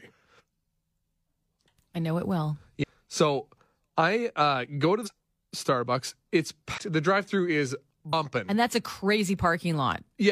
I know it well. So I uh, go to Starbucks. It's packed. The drive through is bumping. And that's a crazy parking lot. Yeah,